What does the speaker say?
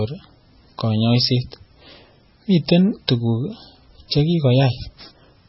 kanyoiset miten tukuk chekikoyai